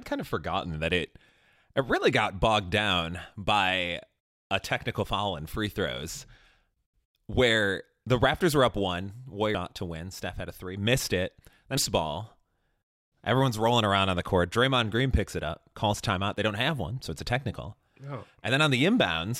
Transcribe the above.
kind of forgotten that it it really got bogged down by a technical foul in free throws where the Raptors were up one. Warriors shot to win. Steph had a three, missed it. Then loose ball. Everyone's rolling around on the court. Draymond Green picks it up, calls timeout. They don't have one, so it's a technical. Oh. And then on the inbounds,